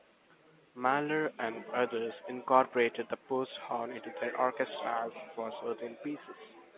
Mahler and others incorporated the post horn into their orchestras for certain pieces.